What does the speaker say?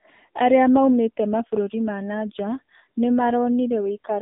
Arĩa maũmĩte mabũrũri ma na nja nĩmaronĩre woĩkaro